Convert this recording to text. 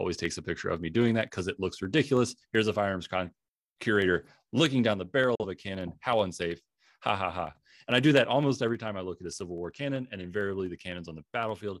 always takes a picture of me doing that because it looks ridiculous. Here's a firearms con- curator looking down the barrel of a cannon. How unsafe. Ha ha ha. And I do that almost every time I look at a Civil War cannon, and invariably the cannon's on the battlefield.